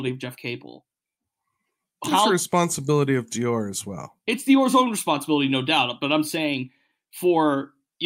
of Jeff Capel. It's How, a responsibility of Dior as well. It's Dior's own responsibility, no doubt. But I'm saying for you